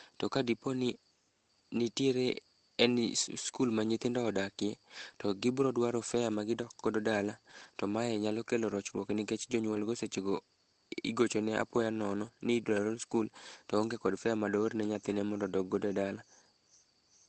to ka dipo ni, nitiere any skul ma nyithindo odakie, to gibro dwaro fare magidok godo dala, to mae nyalo kelo rochruok nikech jonyuolgo seche go igochone apoya nono nidwa lor skul to oonge kod fare madoor ne nyathine mondo odog godo e dala.